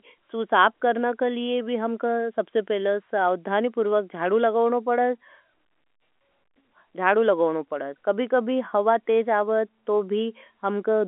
सू साप करना कलिये भी हमका सबसे पहला सावधानी पूर्वक झाडू लगवनो पड़ो। झाड़ू लगवनो पड़त। कभी-कभी हवा तेज आवज तो भी हमका